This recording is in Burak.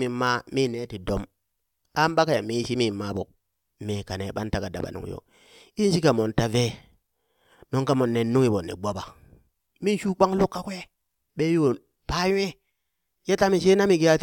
maa, mi nee ti dom a ɓakeya? mi shimi maɓo, mi kane ɓan taka daɓa nunghiyo, yinshika mon tave nung ka mon nen nunghiɓo ni gboɓa, minshu kpang luk kakwe, ɓeyo paa nwe, ye tami she nami ge a